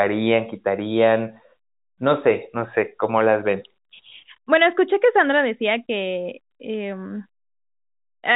¿Agregarían, quitarían? No sé, no sé cómo las ven. Bueno, escuché que Sandra decía que em, a